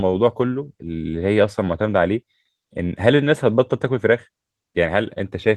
الموضوع كله اللي هي اصلا معتمده عليه ان هل الناس هتبطل تاكل فراخ يعني هل انت شايف